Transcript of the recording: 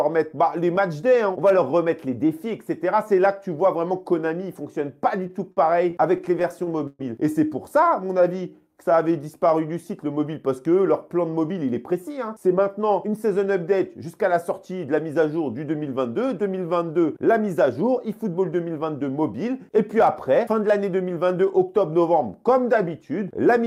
leur mettre bah, les matchs day. Hein. On va leur remettre les défis, etc. C'est là que tu vois vraiment Konami, fonctionne pas du tout pareil avec les versions mobiles. Et c'est pour ça, à mon avis, que ça avait disparu du site le mobile parce que leur plan de mobile il est précis. Hein. C'est maintenant une saison update jusqu'à la sortie de la mise à jour du 2022, 2022 la mise à jour, eFootball 2022 mobile et puis après fin de l'année 2022 octobre-novembre comme d'habitude la